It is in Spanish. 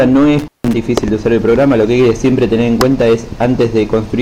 no es difícil de usar el programa, lo que hay que siempre tener en cuenta es antes de construir